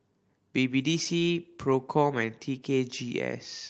B B D C Procom and T K G S